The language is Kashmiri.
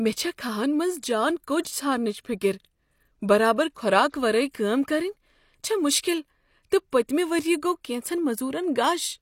مےٚ چھےٚ کھہن منٛز جان کوج ژھارنچ فکر۔ برابر خوراک ورٲے کٲم کرٕنۍ چھےٚ مشکل، تہٕ پٔتۍمہ ؤریہ گوٚو کینژن مزُورن غش۔